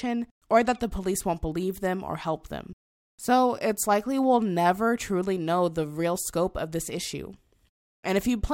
or that the police won't believe them or help them. So it's likely we'll never truly know the real scope of this issue. And if you plan